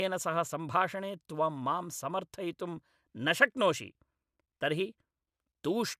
सह सम्भाषणे त्वं मां समर्थयितुं न शक्नोषि तर्हि तूष्णीं